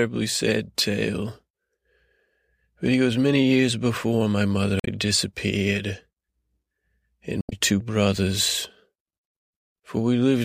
sad tale. But it was many years before my mother had disappeared and two brothers. For we lived